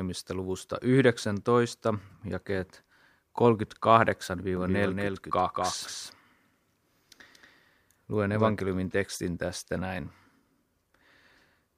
luvusta 19, jakeet 38-42. Luen evankeliumin tekstin tästä näin.